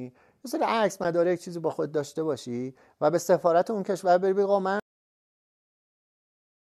مثل عکس عکس مدارک چیزی با خود داشته باشی و به سفارت اون کشور بری بگو من سایکل